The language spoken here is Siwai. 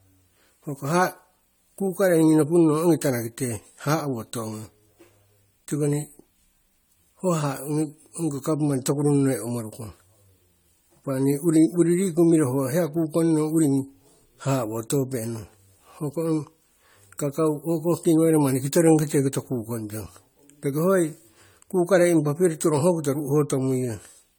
Hoko haha'a, kukarei ni ngi nopung nong, ongi tanakite haha'a wo togung. tiko ni ho haha'a ong ngi, ong ngi ko gavman toku runni noi omorukong. Impa ni uri uri riku miro ho hiya kukon nong uri ngi haha'a wo topenong. Hoko ong kakau o'oko kinowarei manni kitorino kite koto kukong yong, roki hoi kukarei impa piro turong ho koto ru'uho tomuiyong.